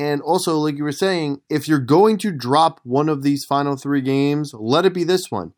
And also, like you were saying, if you're going to drop one of these final three games, let it be this one.